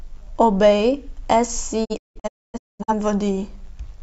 Obey S C S and Kat Von D